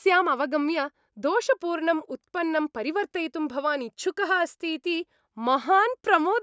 अवगम्य दोषपूर्णम् उत्पन्नं परिवर्तयितुं भवान् इच्छुकः अस्ति इति महान् प्रमोदः।